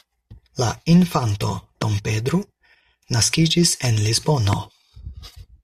La infanto "dom Pedro" naskiĝis en Lisbono.